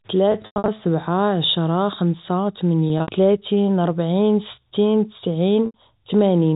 تلاتة سبعة عشرة خمسة تمنية تلاتين ربعين خمسين ستين تسعين تمانين